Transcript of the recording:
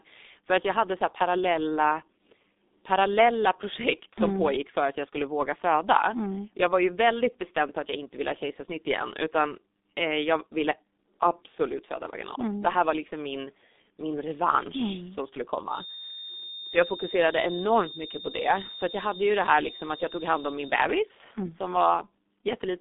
för att jag hade så här parallella parallella projekt som mm. pågick för att jag skulle våga föda. Mm. Jag var ju väldigt bestämd på att jag inte ville ha kejsarsnitt igen, utan eh, jag ville absolut föda vaginalt. Mm. Det här var liksom min min revansch mm. som skulle komma. Så jag fokuserade enormt mycket på det. Så att jag hade ju det här liksom att jag tog hand om min bebis mm. som var jätteliten.